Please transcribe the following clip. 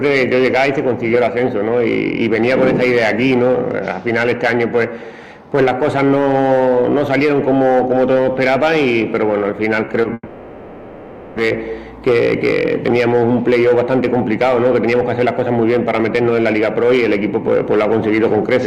de que yo llegaba y se consiguió el ascenso, ¿no? Y, y venía con esa idea aquí, ¿no? Al final este año, pues pues las cosas no, salieron como, como todos esperaban, y, pero bueno, al final creo que, que, teníamos un playoff bastante complicado, ¿no? que teníamos que hacer las cosas muy bien para meternos en la Liga Pro y el equipo pues, pues lo ha conseguido con creces,